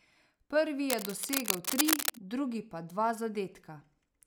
Prvi je dosegel tri, drugi pa dva zadetka.